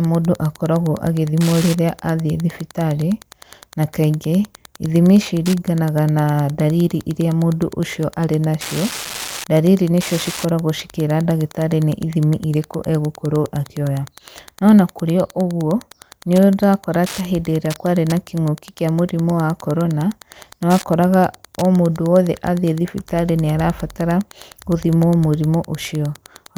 mũndũ akoragwo agĩthimwo rĩrĩa athiĩ thibitarĩ, na kaingĩ ithimi ici iringanaga na ndariri iria mũndũ ũcio arĩ nacio, ndariri nĩcio cikoragwo cikĩra ndagĩtarĩ nĩ ithimi irĩkũ egũkorwo akĩoya, no ona kũrĩ ũguo, nĩ ũrakora ta hĩndĩ ĩrĩa kwarĩ na kĩngũki kĩa mũrimũ wa korona, nĩ wakoraga o mũndũ wothe athiĩ thibitarĩ nĩ arabatara gũthimwo mũrimũ ũcio,